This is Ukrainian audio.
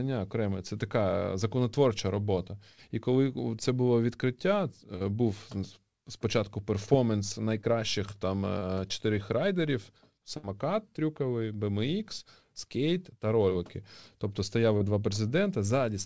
окреме, це така е, законотворча робота. І коли це було відкриття, е, був спочатку перформанс найкращих там е, чотирьох райдерів: самокат, трюковий, BMX, скейт та ролики. Тобто стояли два президента, ззаді